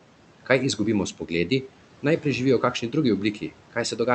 Kaj izgubimo s Pogledi, naj preživijo v kakšni drugi obliki, kaj se dogaja